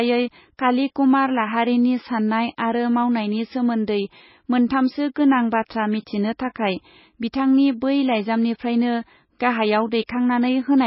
अनगायै काली कुमार लाहारीनि साननाय आरो मावनायनि सोमोन्दै मोनथामसो गोनां बाथ्रा मिथिनो थाखाय बिथांनि बै लाइजामनिफ्रायनो गाहायाव दैखांनानै होनाय